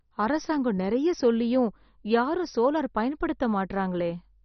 அரசாங்கம் நிறைய சொல்லியும் யாரும் சோலார் பயன்படுத்த மாட்ராங்களே.